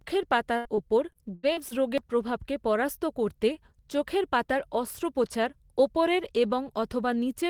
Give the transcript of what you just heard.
চোখের পাতার ওপর গ্রেভস রোগের প্রভাবকে পরাস্ত করতে, চোখের পাতার অস্ত্রোপচার, ওপরের এবং অথবা নীচের